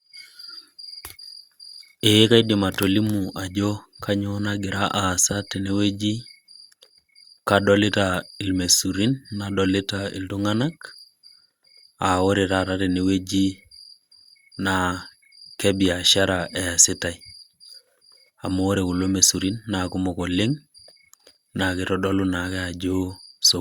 Ee kaidim atolimu ajo kanyioo nagira aasa tenewueji, kadolita irmaisurin, nadolita iltung'anak, ah ore taata tenewueji naa kebiashara eesitai. Amu ore kulo maisurin naa kumok oleng, na kitodolu nake ajo